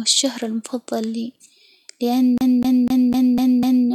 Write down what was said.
الشهر المفضل لي لأنه